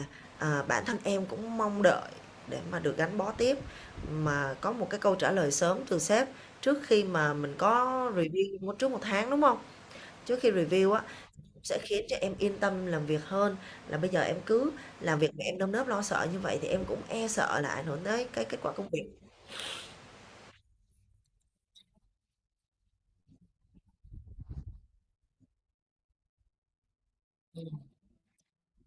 à, bản thân em cũng mong đợi để mà được gắn bó tiếp, mà có một cái câu trả lời sớm từ sếp trước khi mà mình có review một trước một tháng, đúng không Trước khi review á, sẽ khiến cho em yên tâm làm việc hơn là bây giờ em cứ làm việc mà em nơm nớp lo sợ như vậy thì em cũng e sợ là ảnh hưởng tới cái kết quả công việc.